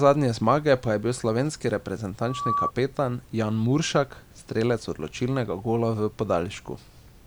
zadnje zmage pa je bil slovenski reprezentančni kapetan Jan Muršak, strelec odločilnega gola v podaljšku.